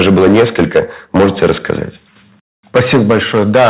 даже было несколько, можете рассказать. Спасибо большое.